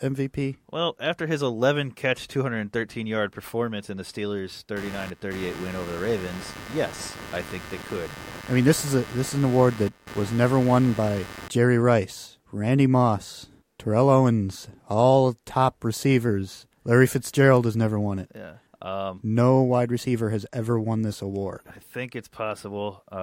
MVP? Well, after his 11 catch, 213 yard performance in the Steelers' 39 to 38 win over the Ravens, yes, I think they could. I mean, this is a this is an award that was never won by Jerry Rice, Randy Moss, Terrell Owens, all top receivers. Larry Fitzgerald has never won it. Yeah. Um, no wide receiver has ever won this award. I think it's possible.